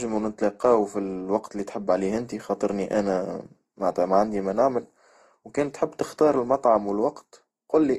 نجم ونتلاقاو في الوقت اللي تحب عليه نتي خاطرني أنا معنتها ما عندي ما نعمل وكان تحب تختار المطعم والوقت قولي